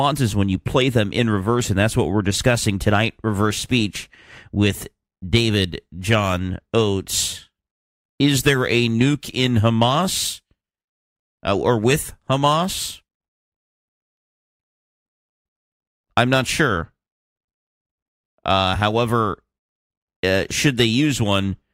responses when you play them in reverse, and that's what we're discussing tonight. Reverse speech with David John Oates. Is there a nuke in Hamas uh, or with Hamas? I'm not sure. Uh, however, uh, should they use one,